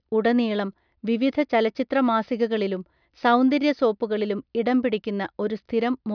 ഉടനീളം വിവിധ ചലച്ചിത്ര മാസികകളിലും സൗന്ദര്യ സോപ്പുകളിലും ഇടംപിടിക്കുന്ന ഒരു സ്ഥിരം